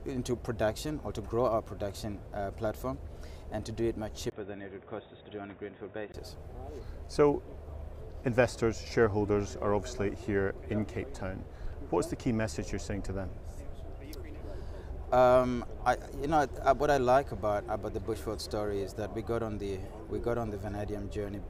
into production or to grow our production uh, platform and to do it much cheaper than it would cost us to do on a greenfield basis. So investors, shareholders are obviously here in Cape Town. What's the key message you're saying to them? Um, I, you know, I, what I like about about the Bushveld story is that we got on the we got on the vanadium journey